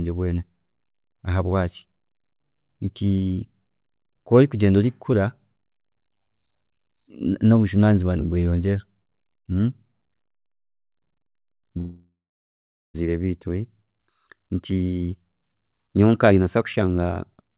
bwoona, ahabwaaki, nti kworikugyenda ori kukura nobujunaanizibwa nibweyongyera, nkahabaziire biitu, nti nyowe nkanye nobaasa kushanga